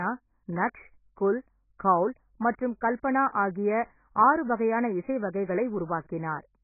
நக்ஷ், குல், கௌல் மற்றும் கல்பனா ஆகிய ஆறு வகையான இசை வகைகளை உருவாக்கினார்.